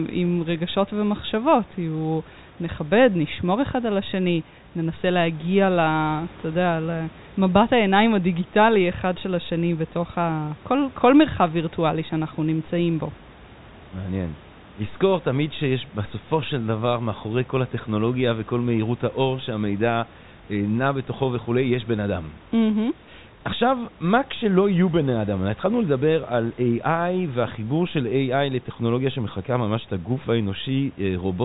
עם רגשות ומחשבות. יהיו, נכבד, נשמור אחד על השני, ננסה להגיע ל... אתה יודע, למבט העיניים הדיגיטלי אחד של השני בתוך ה... כל, כל מרחב וירטואלי שאנחנו נמצאים בו. מעניין. לזכור תמיד שיש בסופו של דבר, מאחורי כל הטכנולוגיה וכל מהירות האור שהמידע אה, נע בתוכו וכולי, יש בן אדם. Mm-hmm. עכשיו, מה כשלא יהיו בני אדם? התחלנו לדבר על AI והחיבור של AI לטכנולוגיה שמחקה ממש את הגוף האנושי, אה,